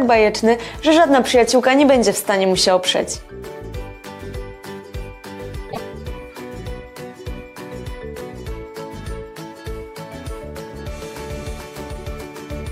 bajeczny, że żadna przyjaciółka nie będzie w stanie mu się oprzeć.